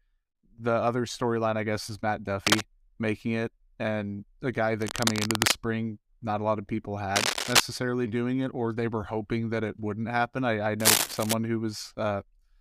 the other storyline, I guess, is Matt Duffy making it and a guy that coming into the spring, not a lot of people had necessarily mm. doing it, or they were hoping that it wouldn't happen. I, I know someone who was uh,